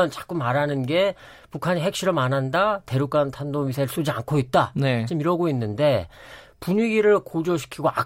자꾸 말하는 게 북한이 핵실험 안 한다, 대륙간 탄도미사일 쏘지 않고 있다. 네. 지금 이러고 있는데 분위기를 고조시키고